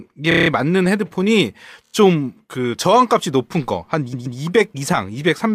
게 맞는 헤드폰이 좀 그 저항값이 높은 거, 한 200 이상, 200, 300